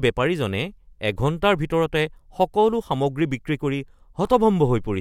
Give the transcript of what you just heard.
বেপাৰীজনে এঘণ্টাৰ ভিতৰতে সকলো সামগ্ৰী বিক্ৰী কৰি হতভম্ব হৈ